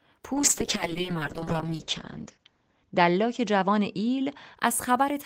پوست کله مردم را کند، دلاک جوان ایل از خبر